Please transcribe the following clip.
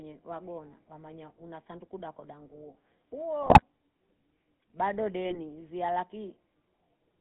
wagona wamanya sanduku daho da nguo uo bado deni zia laki